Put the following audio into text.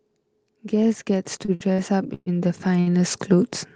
guests get to dress up in their finest clothes